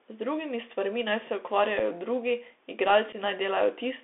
Z drugimi stvarmi naj se ukvarjajo drugi, igralci naj delajo tisto,